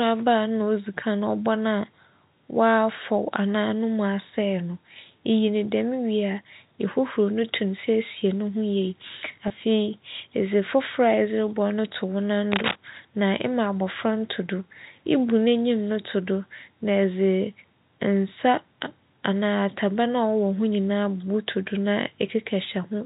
konamba a nna odzi kan ͻbͻ no a afow anaa no mu asɛɛ no. iyi no dɛm wie a ehohor no tun siesie no ho yie. Afei, edze fofor a edze robͻ no no to wo nan do na ema abofra no to do. Ibu n'enyim no to do na edze nsa anaa ataban a ͻwowͻ ho nyinaa bubu to do na ekeka hyɛ ho